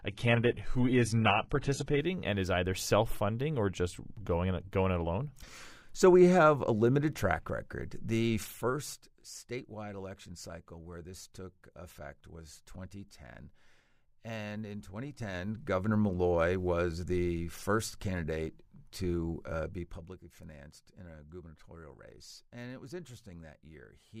a candidate who is not participating and is either self-funding or just going it, going it alone? So we have a limited track record. The first statewide election cycle where this took effect was 2010. And in 2010, Governor Malloy was the first candidate to uh, be publicly financed in a gubernatorial race. And it was interesting that year. He